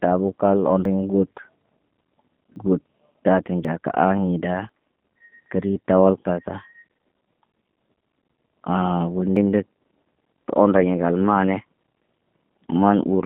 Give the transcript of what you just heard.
kal ondey gut. Gut ta ti nɟa ki aɲida. Kari tawalka sah. wo ndeendet, tə ondey ŋgal maane. Maan